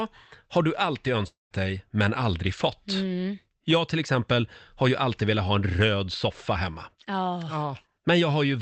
har du alltid önskat dig men aldrig fått? Mm. Jag till exempel har ju alltid velat ha en röd soffa hemma. Ja, Ja. Men jag har ju